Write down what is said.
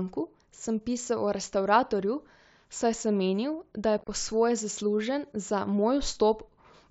sem pisal o restavratorju, saj sem menil, da je po svoje zaslužen za moj vstop